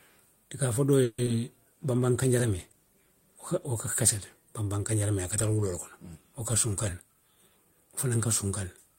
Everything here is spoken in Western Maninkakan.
I ka a fo doo ye banbaŋ kanjalamee, wo ka, wo ka kasa le, banbaŋ kanjalamee a ka tara wuloo le kono, wo ka sunkaŋ ne, wo fanaŋ ka sunkaŋ ne,